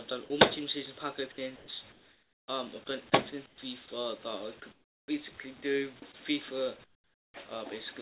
I've done all my team season pack openings. Um, I've done everything for FIFA that I could basically do. FIFA, uh, basically,